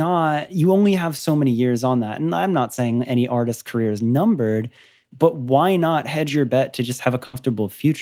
not, you only have so many years on that. And I'm not saying any artist's career is numbered, but why not hedge your bet to just have a comfortable future?